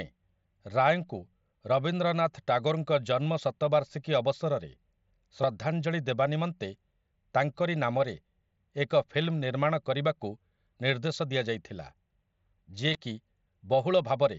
ରାୟଙ୍କୁ ରବୀନ୍ଦ୍ରନାଥ ଟାଗୋରଙ୍କ ଜନ୍ମ ଶତବାର୍ଷିକୀ ଅବସରରେ ଶ୍ରଦ୍ଧାଞ୍ଜଳି ଦେବା ନିମନ୍ତେ ତାଙ୍କରି ନାମରେ ଏକ ଫିଲ୍ମ ନିର୍ମାଣ କରିବାକୁ ନିର୍ଦ୍ଦେଶ ଦିଆଯାଇଥିଲା, ଯିଏ କି ବହୁଳ ଭାବରେ